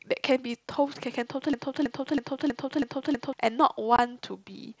that can be tot~ can can totally and not want to be